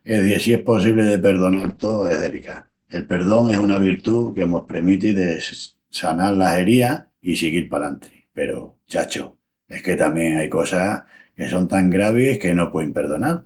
es de si es possibli de perdonal tou es delicá. El perdón es una virtú que mos premiti de sanal las herías i siguil palantri. Peru, chacho, es que tamién ain cosas que son tan gravis que no puein perdonal.